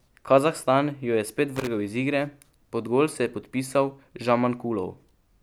Kazahstan jo je spet vrgel iz igre, pod gol se je podpisal Žamankulov.